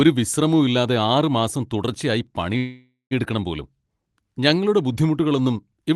ഒരു വിശ്രമവും ഇല്ലാതെ ആറ് മാസം തുടർച്ചയായി പണിയെടുക്കണം പോലും, ഞങ്ങളുടെ ബുദ്ധിമുട്ടുകളൊന്നും